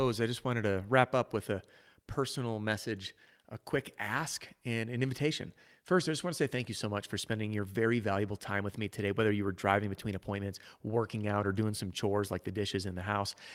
I just wanted to wrap up with a personal message a quick ask and an invitation. First, I just want to say thank you so much for spending your very valuable time with me today, whether you were driving between appointments, working out, or doing some chores like the dishes in the house.